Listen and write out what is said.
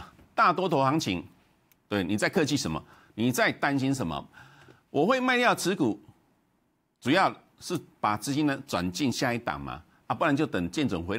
了。大多头行情，对你在客气什么？你在担心什么？我会卖掉持股，主要。是把资金呢转进下一档嘛？啊，不然就等建准回